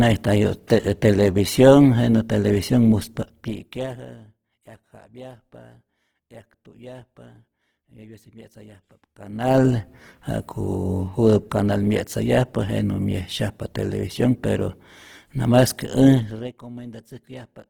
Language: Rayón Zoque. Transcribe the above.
nä'ijtayutät tele television, jenä television muspa'p pyi'kyajä, 'yakja'pyajpa, 'yaktu'yajpa, hay veces mye'tzayajpa'p canal ja'ku jutä'p canal mye'tzayajpa jenä myesyajpa television, pero namas que äj recomendatzäjkyajpa't